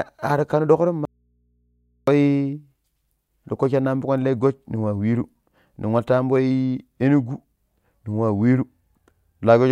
ar kano dokkromma warkoi lokaci shinna ambugo lagos nin nwa weeru nin wattu amtooi enegu nin wa weeru loa sho-